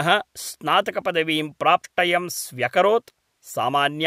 स्नातकपदवीं प्राप्तुं वर्षचतुष्टयं स्व्यकरोत्, सामान्यात्